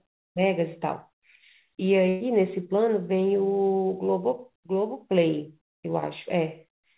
megas e tal. E aí, nesse plano, vem o Globo, Globoplay, eu acho. É.